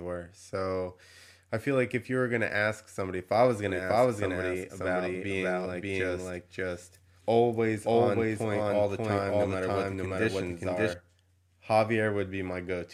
were. So I feel like if you were going to ask somebody, if I was going to ask somebody about being like just always on point all the time, no matter what the conditions are, Javier would be my go to